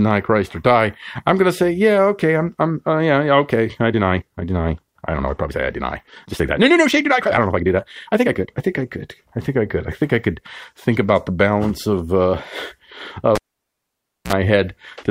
"Deny Christ or die," I'm gonna say, "Yeah, okay, I'm, I'm, uh, yeah, yeah, okay, I deny, I deny." I don't know. I'd probably say I deny. Just say that. No, no, no. Shade deny Christ. I don't know if I could do that. I think I could. I think I could. I think I could. I think I could think about the balance of uh, of my head to